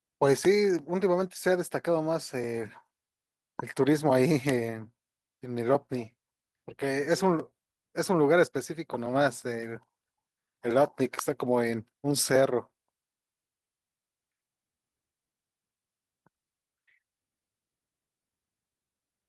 Pues sí, últimamente se ha destacado más eh, el turismo ahí en, en el OVNI, porque es un, es un lugar específico nomás, el, el OVNI que está como en un cerro.